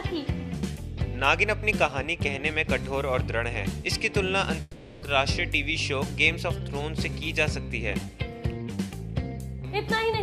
कि नागिन अपनी कहानी कहने में कठोर और दृढ़ है इसकी तुलना अंतर्राष्ट्रीय TV show Games of Throne से की जा सकती है इतना ही